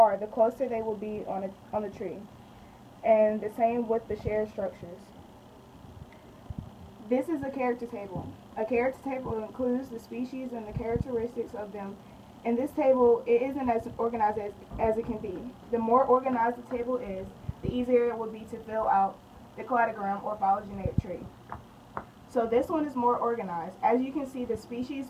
are, the closer they will be on, a, on the tree. And the same with the shared structures. This is a character table. A character table includes the species and the characteristics of them. In this table, it isn't as organized as, as it can be. The more organized the table is, the easier it will be to fill out the cladogram, or phylogenetic tree. So this one is more organized. As you can see, the species